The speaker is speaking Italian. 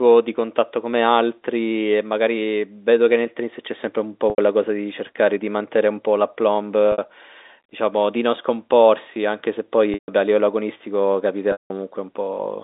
di contatto come altri e magari vedo che nel tennis c'è sempre un po' quella cosa di cercare di mantenere un po' la plomb, eh, diciamo, di non scomporsi, anche se poi, vabbè, a livello agonistico capiterà comunque un po'.